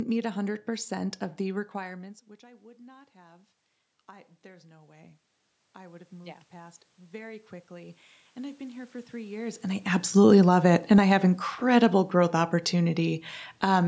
meet 100% of the requirements which i would not have i there's no way I would have moved yeah. past very quickly. And I've been here for three years and I absolutely love it. And I have incredible growth opportunity. Um,